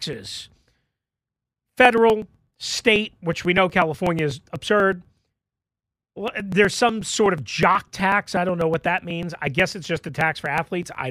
taxes federal state which we know California is absurd there's some sort of jock tax I don't know what that means I guess it's just a tax for athletes I